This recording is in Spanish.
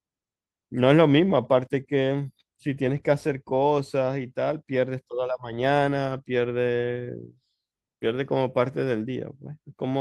No es lo mismo, aparte que si tienes que hacer cosas y tal, pierdes toda la mañana, pierdes, pierde como parte del día, pues. Es